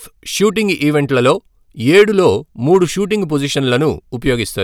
Shooting ఈవెంట్లలో, ఏడు లో మూడు షూటింగ్ పొజిషన్లను ఉపయోగిస్తారు.